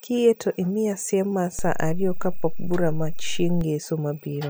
Kiyie to imiya siem mar saa ariyo kapok bura mar chieng' ngeso mabiro